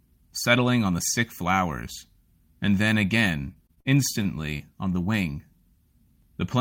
settling on the sick flowers, and then again, instantly, on the wing. The